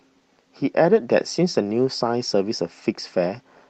he added that since the new science service a fixed fare